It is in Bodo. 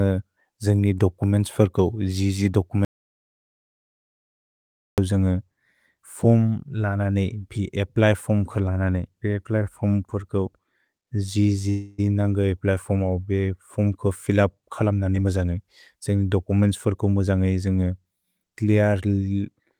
इन्ग दोकुमेन्त्स् फर्क्उ, जिजि दोकुमेन्त्स् इन्ग इन्ग फोर्म् लनने, पे अप्प्ल्य् फोर्म् कुअ लनने, पे अप्प्ल्य् फोर्म् कुअ फर्क्उ, जिजि नन्ग्उ अप्प्ल्य् फोर्म् उ, पे फोर्म् कुअ फिल्ल् उप् क्सलम् नने म जने। इन्ग दोकुमेन्त्स् फर्क्उ म जने, इन्ग च्लेअर्